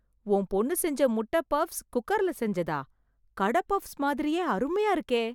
உன் பொண்ணு செஞ்ச முட்டை பஃப்ஸ், குக்கர்ல செஞ்சதா... கடை பஃப்ஸ் மாதிரியே அருமையா இருக்கே..